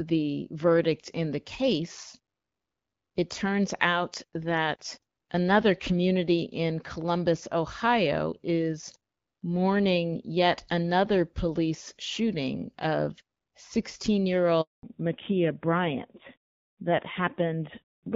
the verdict in the case, it turns out that another community in Columbus, Ohio is mourning yet another police shooting of 16 year old Ma'Khia Bryant that happened